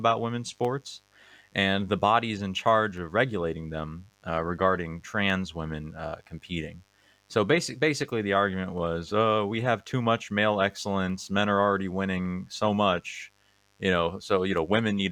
about women's sports and the bodies in charge of regulating them uh, regarding trans women uh, competing. So basic, basically, the argument was oh, we have too much male excellence. Men are already winning so much, you know. So you know, women need